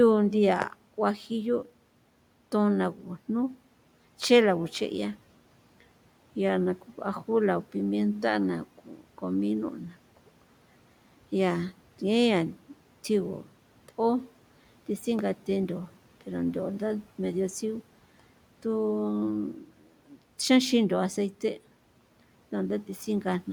yu nthia guajillo' thona gujnu chela guche ya ya na ku ajo la o pimienta na ku comino na ya thjian thjigu th'o the singathe ndo pero ndo nda medio tsi tu xaxin ndo aceite ta te singa jna